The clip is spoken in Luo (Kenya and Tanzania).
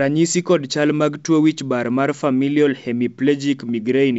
ranyisi kod chal mag tuo wich bar mar Familial hemiplegic migraine